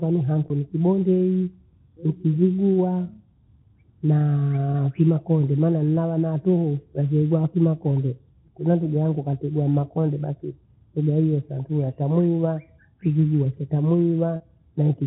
nyumbani handu ni kibondei, ehe! kizigua, naa kimakonde maana nna wanyanturu wakiingia kwa kimakonde. Kuja kujawahi kukatokea mmakonde basi hedaiwe esanturi ya tano. Noiwa nivivie mkutanoni wafu na huku